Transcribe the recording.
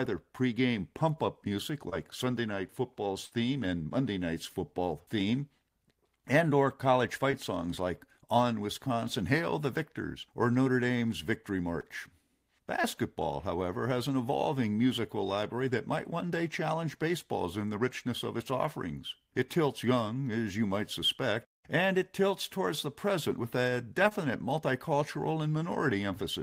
either pregame pump up music like Sunday Night Football's theme and Monday Night's Football theme, and or college fight songs like On Wisconsin Hail the Victors or Notre Dame's Victory March. Basketball, however, has an evolving musical library that might one day challenge baseball's in the richness of its offerings. It tilts young, as you might suspect, and it tilts towards the present with a definite multicultural and minority emphasis.